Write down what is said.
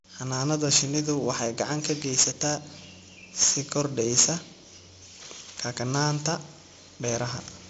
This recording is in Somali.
Xannaanada shinnidu waxay gacan ka geysataa sii kordhaysa kakanaanta beeraha.